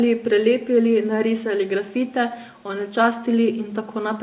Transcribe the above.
prelepili, narisali grafite, onečastili in tako